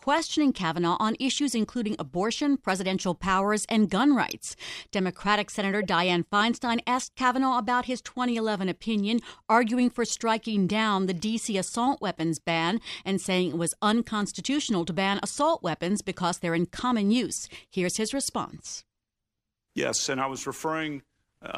questioning Kavanaugh on issues including abortion, presidential powers, and gun rights. Democratic Senator Dianne Feinstein asked Kavanaugh about his 2011 opinion, arguing for striking down the D.C. assault weapons ban and saying it was unconstitutional to ban assault weapons because they're in common use. Here's his response. Yes, and I was referring uh,